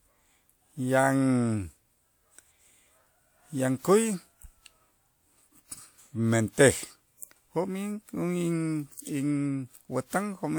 yan yan käy mentej jo'mij in- inwätan jo'mij